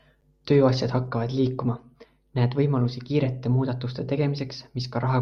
Tööasjad hakkavad liikuma, näed võimalusi kiirete muudatuste tegemiseks, mis ka